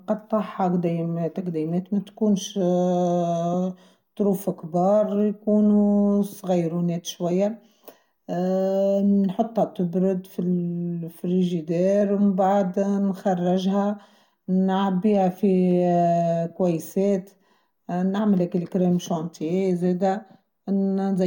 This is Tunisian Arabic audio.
نقطعها قديمات قديمات متكونش طروفها كبار يكونوا صغيرونات شوية اااا نحطها تبرد في الفريجيدير وبعد نخرجها نعبيها في كويسات نعمل اكل كريم شانتيه زيدا نزينها